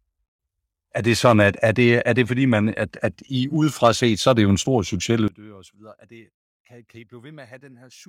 er det sådan, at er det, er det fordi, man, at, at I udefra set, så er det jo en stor succeslødø og så videre. Er det, kan, kan I blive ved med at have den her